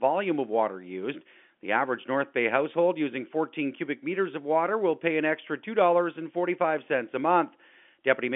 volume of water used. The average North Bay household using 14 cubic meters of water will pay an extra $2.45 a month. Deputy